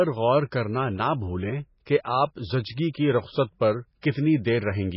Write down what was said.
پر غور کرنا نہ بھولیں کہ آپ زچگی کی رخصت پر کتنی دیر رہیں